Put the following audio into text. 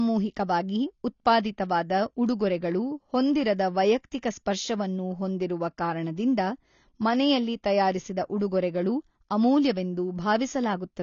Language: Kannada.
ಸಾಮೂಹಿಕವಾಗಿ-ಉತ್ಪಾದಿತವಾದ ಉಡುಗೊರೆಗಳು ಹೊಂದಿರದ ವೈಯಕ್ತಿಕ ಸ್ಪರ್ಶವನ್ನು ಹೊಂದಿರುವ ಕಾರಣದಿಂದ ಮನೆಯಲ್ಲಿ ತಯಾರಿಸಿದ ಉಡುಗೊರೆಗಳು ಅಮೂಲ್ಯವೆಂದು ಭಾವಿಸಲಾಗುತ್ತದೆ.